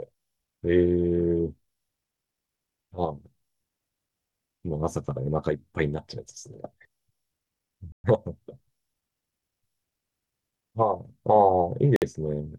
ね。ええはい。もう朝からお腹いっぱいになっちゃうやつですね。はい。ああ、いいですね。